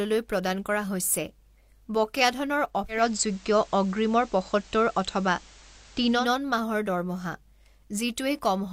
প্ৰদান কৰা হৈছে বকেয়া ধনৰ অফেৰৎযোগ্য অগ্ৰীমৰ পঁসত্তৰ অথবা তিনন মাহৰ দৰমহা, যিটোৱেই কম